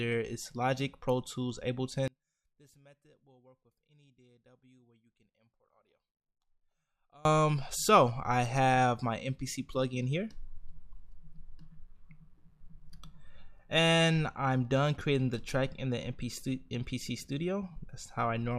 whether it's Logic, Pro Tools, Ableton, this method will work with any DAW where you can import audio. Um, so I have my MPC plugin here, and I'm done creating the track in the MP stu MPC studio. That's how I normally